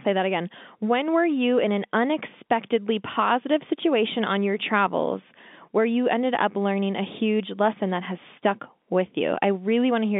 say that again. When were you in an unexpectedly positive situation on your travels where you ended up learning a huge lesson that has stuck with you? I really want to hear